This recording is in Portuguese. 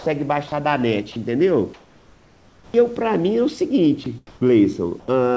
consegue baixar da net, entendeu? E eu, pra mim, é o seguinte, Gleison,